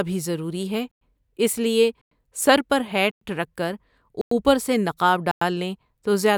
بھی ضروری ہے، اس لیے سر پر ہیٹ رکھ کر اوپر سے نقاب ڈال لیں تو زیادہ